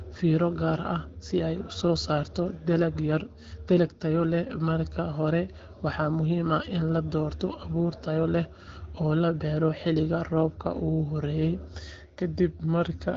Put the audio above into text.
fiiro gaar ah si ay u soo saarto dalag tayo leh marka hore waxaa muhiim ah in la doorto abuur tayo leh oo la beero xiliga roobka ugu horeeya ka dib marka